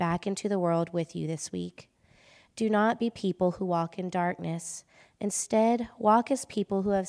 back into the world with you this week. Do not be people who walk in darkness. Instead, walk as people who have